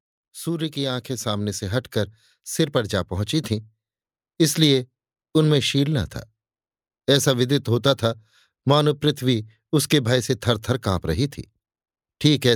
सूर्य की आंखें सामने से हटकर सिर पर जा पहुंची थीं इसलिए उनमें शीलना था ऐसा विदित होता था मानो पृथ्वी उसके भय से थर थर कांप रही थी ठीक